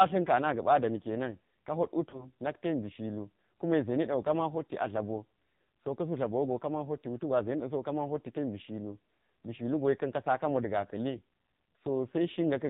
watla̱n ka̱n ana ga̱ɓa a dani kenen ka hot wutu nan ten bishilu kume ze nida̱wi ka man hotti a dlabeo, so ka̱su dlaboo wugo ka man wotti wutu gwa a kuma ze ni de sogo ka man hotti ten bi shilu. Bishilugo yek ka̱n kasaka mot gaa ka̱li so se shinga̱ ka̱